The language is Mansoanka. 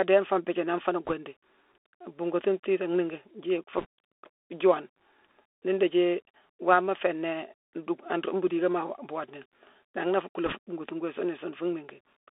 adééne fangh béjéé nangh fooni gwandi. Abuungatune tiitane nhiinki-jééck-fuu joone. Nii ndééthi waama féénii-duck-an rumbu diigama aa boodeni ni, nangh na afu kuuléé fuu bhungatune goo isuune sune fuu nhiingi,